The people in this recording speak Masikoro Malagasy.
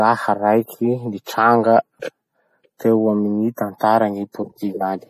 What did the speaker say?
raha raiky nitranga teo amy gny tantaran'i Portugal?